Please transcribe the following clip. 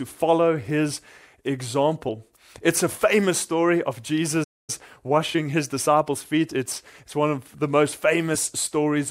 follow his example. It's a famous story of Jesus washing his disciples' feet. It's, it's one of the most famous stories